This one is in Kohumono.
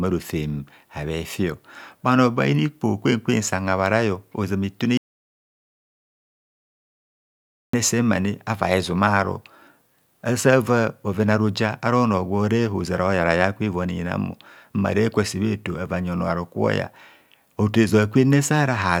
bharofem abhefi bhanor ba bha yina ikpoho kwen kwen san ha bha rais ozoma itune hene semain ava hesum aro asa va bhoven aruhene semani ava hesum aro asa va bhoven aruja ara onor gwore hozaroyara yar kwaivon ja ara onor gwore hozar oyara yar kwaivon inammo mma re kwe ase bha efo ava nyi onor aro moyar tutu oza kwene sa ra a'ja